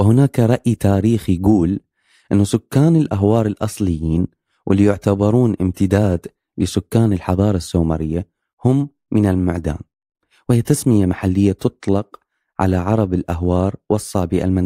وهناك راي تاريخي يقول أن سكان الأهوار الأصليين واللي يعتبرون امتداد لسكان الحضارة السومرية هم من المعدان وهي تسمية محلية تطلق على عرب الأهوار والصابئة